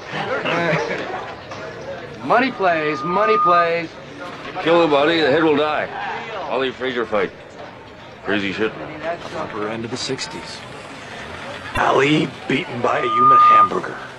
money plays, money plays. Kill the body, the head will die. Ali Frazier fight. Crazy shit. Upper end of the 60s. Ali beaten by a human hamburger.